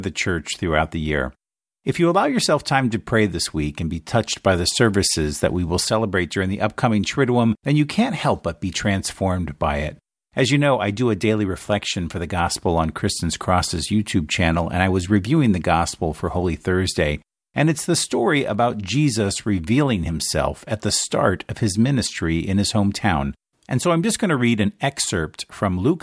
the church throughout the year. If you allow yourself time to pray this week and be touched by the services that we will celebrate during the upcoming Triduum, then you can't help but be transformed by it. As you know, I do a daily reflection for the Gospel on Kristen's Cross's YouTube channel, and I was reviewing the Gospel for Holy Thursday. And it's the story about Jesus revealing himself at the start of his ministry in his hometown. And so I'm just going to read an excerpt from Luke's